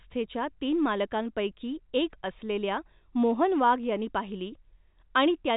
संस्थेच्या तीन मालकांपैकी एक असलेल्या मोहन वाघ यांनी पाहिली आणि